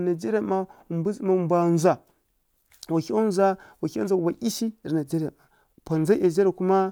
nigeria mma, mbwi mbwa ndzwa, wa hya ndzwa, wa hya ndzwa, wa ˈiyi shi rǝ nigeria. Pwa ndza ˈiya zha rǝ kuma,